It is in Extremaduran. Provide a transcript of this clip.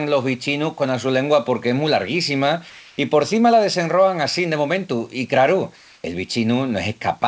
los bichinus cona su lengua porque es mu larguíssima i porcima la desenroan assín de momentu i, craru, el bichinu no es escapás